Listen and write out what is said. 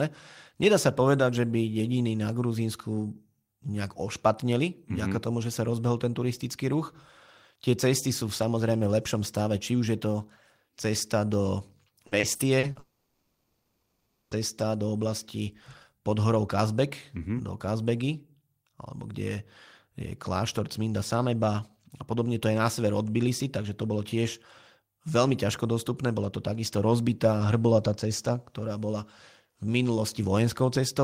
Nedá sa povedať, že by dediny na Gruzínsku nejak ošpatneli, mm-hmm. tomu, že sa rozbehol ten turistický ruch. Tie cesty sú v samozrejme v lepšom stave, či už je to cesta do Mestie cesta do oblasti pod horou Kazbek, mm-hmm. do Kazbegy, alebo kde je kláštor Cminda Sameba a podobne to je na sever od Bilisi, takže to bolo tiež veľmi ťažko dostupné, bola to takisto rozbitá, hrbolatá cesta, ktorá bola v minulosti vojenskou cestou,